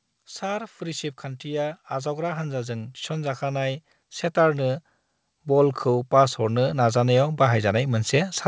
सार्भ-रिसीभ खान्थिया आजावग्रा हान्जाजों थिसनजाखानाय सेटारनो बलखौ पास हरनो नाजानायाव बाहायजानाय मोनसे साजायलाय।